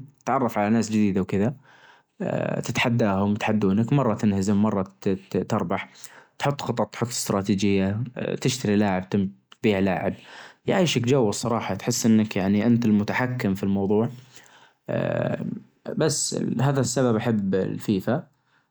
البحر واحب اني اسرح مع البحر اروح كذا مع البحر آآ احب اني دائما اكون جالس كذا مستكن آآ الجبال يعني بيئة صحراوية قاحلة آآ لونها غام او او